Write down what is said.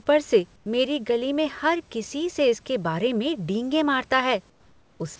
ऊपर से मेरी गली में हर किसी से इसके बारे में डींगे मारता है। उससे